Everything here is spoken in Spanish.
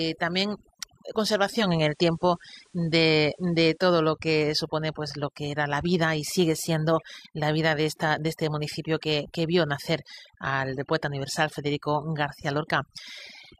también conservación en el tiempo de, de, todo lo que supone pues lo que era la vida y sigue siendo la vida de esta de este municipio que, vio nacer al poeta universal Federico García Lorca.